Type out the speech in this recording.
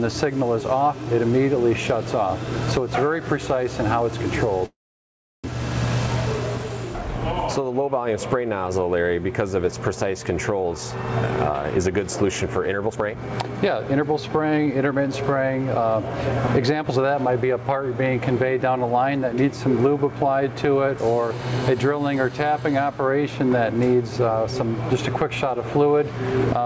the signal is off it immediately shuts off. So it's very precise in how it's controlled. So the low volume spray nozzle, Larry, because of its precise controls, uh, is a good solution for interval spraying? Yeah, interval spraying, intermittent spraying. Uh, examples of that might be a part being conveyed down a line that needs some lube applied to it or a drilling or tapping operation that needs uh, some just a quick shot of fluid.